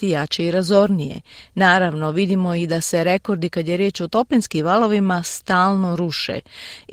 jače i razornije. Naravno, vidimo i da se rekordi kad je riječ o toplinskim valovima stalno ruše.